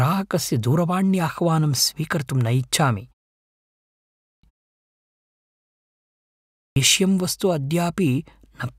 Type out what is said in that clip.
ग्राहकस्य दूरवाण्याह्वानं स्वीकर्तुं न इच्छामि प्रेष्यं वस्तु अद्यापि न